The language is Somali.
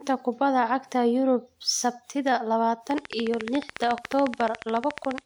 kubada cagta Yurub Sabtida labatan iyo lixda octobaar laba kuun